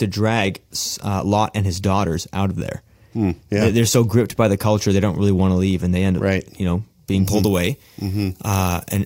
to drag uh, Lot and his daughters out of there. Mm. Yeah. They're so gripped by the culture they don't really want to leave, and they end up, right. you know, being mm-hmm. pulled away mm-hmm. uh, and